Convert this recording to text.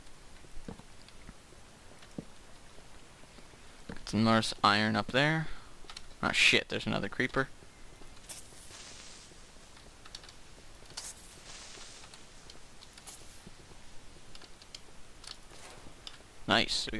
Got some nice iron up there. Oh shit, there's another creeper. Nice. We